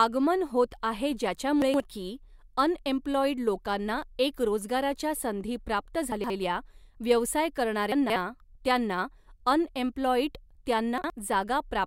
आगमन होत आहे ज्याच्यामुळे की अन्एम्प्लॉईड लोकांना एक रोजगाराच्या संधी प्राप्त झालेल्या व्यवसाय करणाऱ्यांना त्यांना अन्एम्प्लॉईट त्यांना जागा प्राप्त